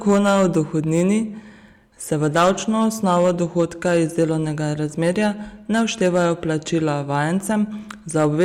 zakona o dohodnini se v davčno osnovo dohodka iz delovnega razmerja ne vštevajo plačila vajencem za